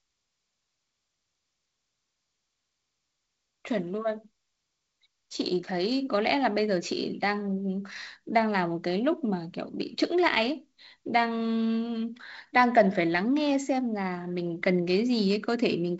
chuẩn luôn. chị thấy có lẽ là bây giờ chị đang đang là một cái lúc mà kiểu bị chững lại ấy. đang đang cần phải lắng nghe xem là mình cần cái gì ấy, cơ thể mình